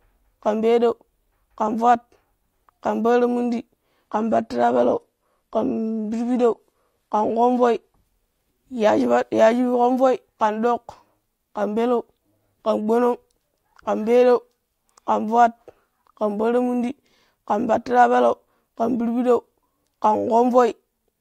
ƙam peeɗou, ƙan fwaat, ƙan pattira, mundi ƙam pattira peleu ƙan pirpiɗou, ƙan ƙomvoi, yaaji yaaji ƙomvoi ƙan ɗoƙ, ƙan peleu, ƙan gbono̱ng, kan peeɗou, ƙan fuat, ƙan pattira mandi kan pattira peleu, ƙan pirpiɗou, ƙan ƙomvoi